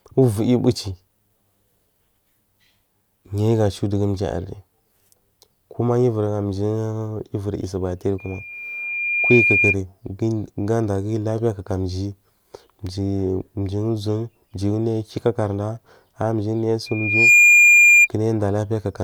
uvoyi ubuchi yoyugasu dugu mjiyri kuma yu vuri gamjiyari gu ivuri yisubatikuma kiyi kukarayi gadaʒuyi lapiya kaka mji mji mjigu uʒun mjiduyi ukikakada kanji duyi asunʒu kunayi inda lapiya kakanda